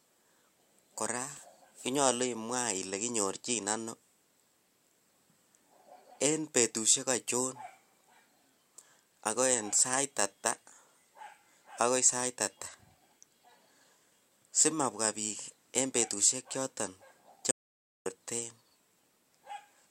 Kora konyolu imwa ile kinyorchin ono en betusiek ochon ago en sait ata agoi sait ata, simabwa bik en betusiek choton chemokinyorten,